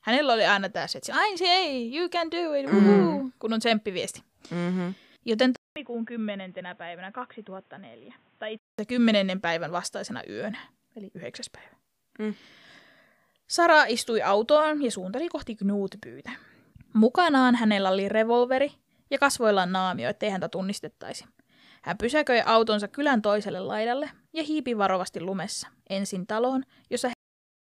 Hänellä oli aina tämä se, että ei, you can do it, woohoo, mm. kun on tsemppiviesti. Mm-hmm. Joten tammikuun kymmenentenä päivänä 2004, tai itse asiassa kymmenennen päivän vastaisena yönä, eli yhdeksäs päivä, mm. Sara istui autoon ja suunteli kohti Knutbyytä. Mukanaan hänellä oli revolveri ja kasvoillaan naamio, ettei häntä tunnistettaisi. Hän pysäköi autonsa kylän toiselle laidalle ja hiipi varovasti lumessa, ensin taloon, jossa